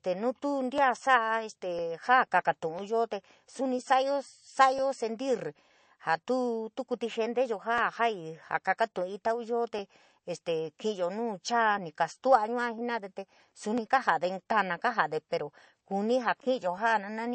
este nu tuu ntia sa'a este jaa kakastu'unyo, te suni sa'ayo sa'ayo sentir jaa tuu tukuítí genteyo jaa jaii jaa kakatu'uii tau yoo, te este ki'inyo nuu cháá ni kastu'ua yua jena'ade te suni ka'ade tana, kaja'ade pero, kuni jaa ki'inyo ja na nani